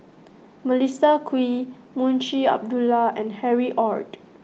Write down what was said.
Melissa Kwee Munshi Abdullah and Harry Ord